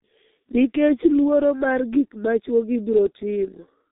nikech luoro mar gik ma chwogi biro timo,